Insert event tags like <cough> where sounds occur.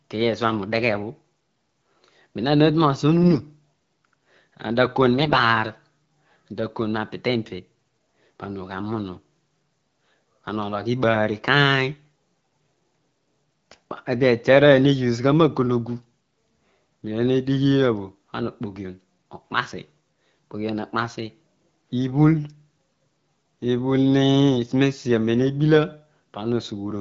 the kebho aani udeghi bho ne- aura ha tu nosa ohuhu oh ta kuni <unintelligible> aloon